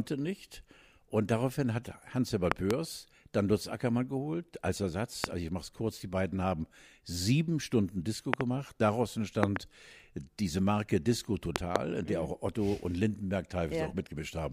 nicht. Und daraufhin hat Hans-Herbert Börs dann Lutz Ackermann geholt als Ersatz. Also ich mache es kurz, die beiden haben sieben Stunden Disco gemacht. Daraus entstand diese Marke Disco Total, in der mhm. auch Otto und Lindenberg teilweise ja. auch mitgemischt haben.